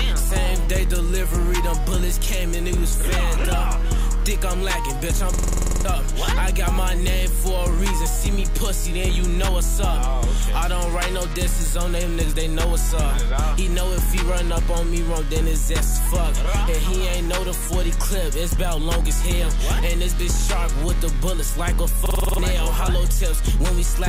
Damn. Same day delivery, them bullets came and he was fed up. Dick, I'm lacking, bitch, I'm up. What? I got my name for a reason. See me pussy, then you know what's up. Oh, okay. I don't write no disses on them niggas, they know what's up. He know if he run up on me wrong, then it's ass fuck. And he ain't know the 40 clip, it's bout long as hell. What? And this bitch sharp, the bullets like a fucking nail. Hollow tips when we slide